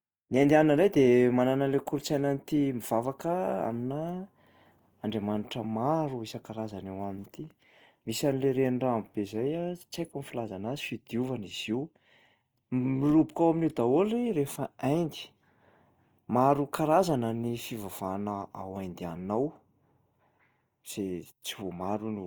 Ny indiana indray de manana an'lay kolontsainan'ny tia mivavaka aminà andriamanitra maro isan-karazany ao aminy ity. Misy an'lay renirano be zay a, tsy aiko ny filazana azy, fidiovana izy io. M- miroboka ao amin'io daholo rehefa Inde, maro karazana ny fivavahana ao indiana ao, zay tsy vao- maro no